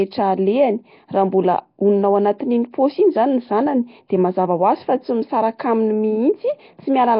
rehetra haleany. Raha mbola onona ao anatin'iny pôsy iny zany ny zanany de mazava ho azy fa tsy misaraka aminy mihitsy tsy miala